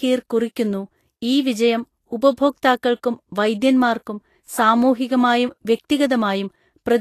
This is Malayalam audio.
കീർ കുറിക്കുന്നു, ഈ വിജയം ഉപഭോക്താക്കൾക്കും വൈദ്യന്മാർക്കും സാമൂഹികമായും വ്യക്തിഗതമായും